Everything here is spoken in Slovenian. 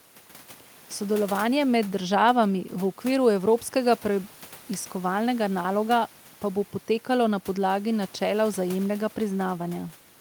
Sodelovanje med državami v okviru evropskega preiskovalnega naloga pa bo potekalo na podlagi načela vzajemnega priznavanja.